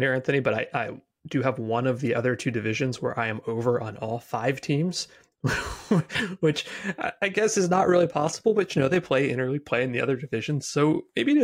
here, Anthony, but I, I do have one of the other two divisions where I am over on all five teams. which I guess is not really possible. But you know, they play interleague play in the other divisions, so maybe it